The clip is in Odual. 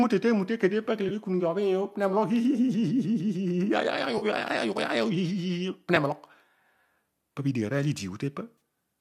o, temute kepa ikunughi obhiiyo pu nemologh hihihi yaya yu ya ya yu ihihihi pune mologh pidigh arooy udiighu tepa.